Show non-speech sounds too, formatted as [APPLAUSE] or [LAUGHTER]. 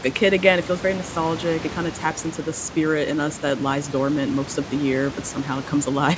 like a kid again. It feels very nostalgic. It kind of taps into the spirit in us that lies dormant most of the year, but somehow it comes [LAUGHS] alive